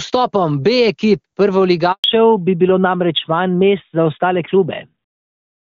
vstopom B ekip prvoligašev bi bilo namreč manj mest za ostale klube.